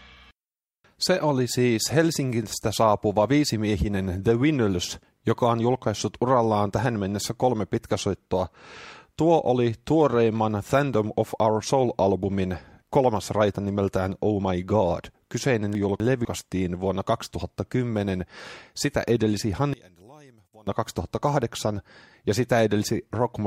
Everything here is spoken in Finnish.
Se oli siis Helsingistä saapuva viisimiehinen The Winners, joka on julkaissut urallaan tähän mennessä kolme pitkäsoittoa. Tuo oli tuoreimman Thandom of Our Soul-albumin kolmas raita nimeltään Oh My God. Kyseinen levy julkaistiin vuonna 2010, sitä edellisi Honey and Lime vuonna 2008 ja sitä edellisi Rock